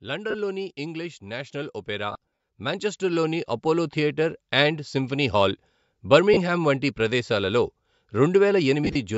లండన్లోని English National Opera, మాంచెస్టర్లోని Apollo Theatre and Symphony Hall, Birmingham వంటి ప్రదేశాలలో రెండువేల ఎనిమిది